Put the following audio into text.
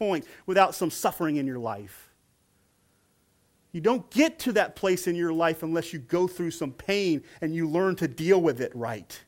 point without some suffering in your life. You don't get to that place in your life unless you go through some pain and you learn to deal with it right.